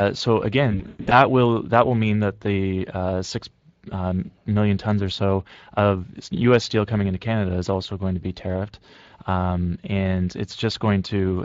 so again, that will that will mean that the uh, six um, million tons or so of U.S. steel coming into Canada is also going to be tariffed, um, and it's just going to